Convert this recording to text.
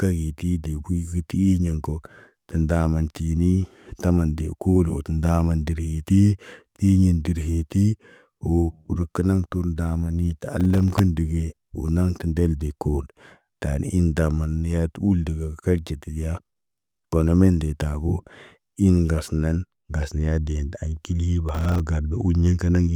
keyti deb kuyiti ti in ko. Tə ndaman tinii taman de koolo tə tə ndaman dərə iitii iɲen derheti. Wo rəka nəŋg tə tur ndaamani tə alam kiɲ degi, wo naŋg tə ndel de koon, taa in- dam man niyatə uldəgə gə kəl ɟet yaa. Bonomen de tabo, in ŋgas nen, basniya de ta ayki kil yii baha garde unɲi ka kənəŋg